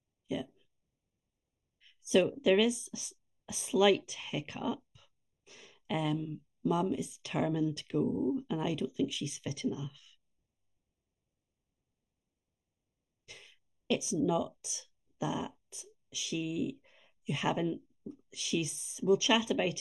yeah. So there is a slight hiccup. Um, Mum is determined to go, and I don't think she's fit enough. it's not that she you haven't she's we'll chat about